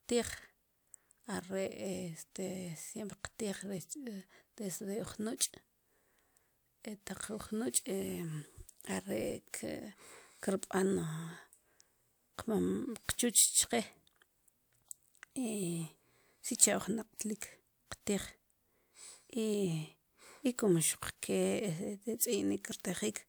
qtij are' este siemp qtij desde uj nuch' e taq uj nuch' e are' k'ri krb'an kchuch chqe i sicha' uj naqtlik qtij i kumo xuq ke che tz'inik rtijik